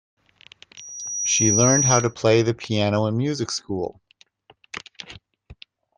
She learned how to play the piano in music school.